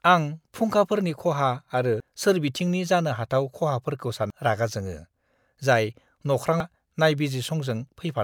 आं फुंखाफोरनि खहा आरो सोरबिथिंनि जानो हाथाव खहाफोरखौ सानना रागा जोङो, जाय नख्रांमा नायबिजिरसंजों फैफानो